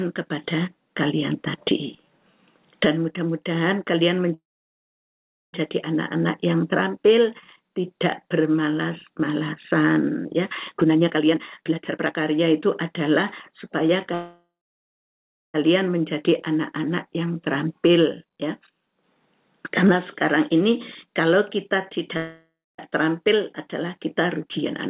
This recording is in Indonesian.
kepada kalian tadi. Dan mudah-mudahan kalian menjadi anak-anak yang terampil tidak bermalas-malasan ya gunanya kalian belajar prakarya itu adalah supaya kalian menjadi anak-anak yang terampil ya karena sekarang ini kalau kita tidak terampil adalah kita rugi anak-anak